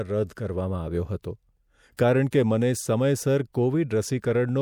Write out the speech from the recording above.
રદ કરવામાં આવ્યો હતો કારણ કે મને સમયસર કોવિડ રસીકરણનો